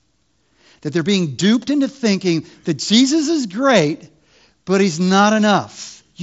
That they're being duped into thinking that Jesus is great, but he's not enough.